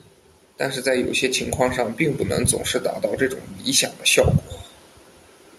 但是在有些情况上并不能总是达到这种理想的效果。